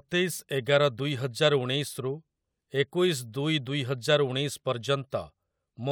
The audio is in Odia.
ସତେଇଶ ଏଗାର ଦୁଇହଜାର ଉଣେଇଶରୁ ଏକୋଇଶ ଦୁଇ ଦୁଇହଜାର ଉଣେଇଶ ପର୍ଯ୍ୟନ୍ତ ମୋ